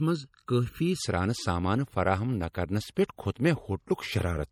منٛز کٲفی سرانہٕ سامان فراہم نہٕ کرنس پیٹھ کھوت مےٚ ہوٹلُك شرارت۔